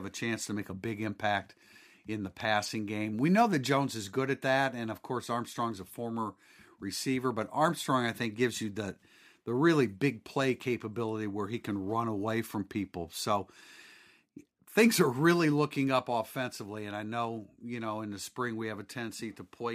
a chance to make a big impact in the passing game. We know that Jones is good at that, and of course Armstrong's a former receiver, but Armstrong I think gives you the the really big play capability where he can run away from people. So things are really looking up offensively, and I know you know in the spring we have a tendency to point